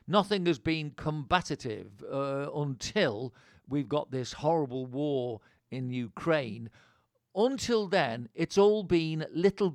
nothing has been combative uh, until we've got this horrible war in Ukraine. Until then, it's all been little